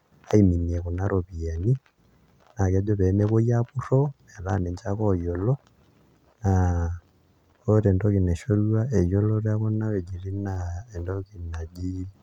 aiminie kuna ropiyiani naa kejo pee mepuoi aapurroo metaa ninche ake ooyiolo aa ore entoki naishorua eyiloto ekuna ewuejitin naa entoki naji